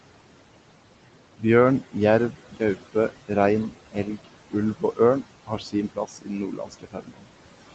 Bjørn, jerv, gaupe, rein, elg, ulv og ørn har sin plass i den nordlandske faunaen.